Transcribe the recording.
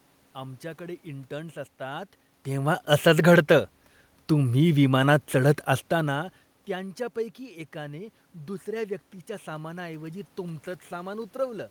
आमच्याकडे इंटर्न्स असतात तेव्हा असंच घडतं. तुम्ही विमानात चढत असताना त्यांच्यापैकी एकाने दुसऱ्या व्यक्तीच्या सामनाऐवजी तुमचंच सामान उतरवलं.